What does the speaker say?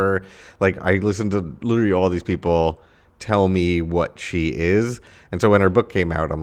her. Like I listened to literally all these people tell me what she is. And so when her book came out, I'm